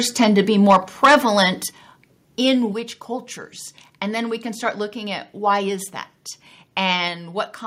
tend to be more prevalent in which cultures. And then we can start looking at why is that and what